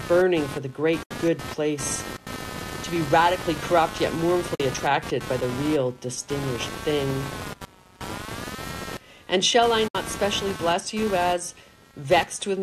burning for the great good place, to be radically corrupt yet mournfully attracted by the real distinguished thing. And shall I not specially bless you as, vexed with